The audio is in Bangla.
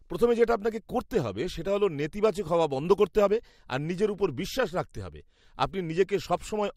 প্রথমে যেটা আপনাকে করতে হবে সেটা হল নেতিবাচক হওয়া বন্ধ করতে হবে আর নিজের ওপর বিশ্বাস রাখতে হবে। আপনি নিজেকে সব সময়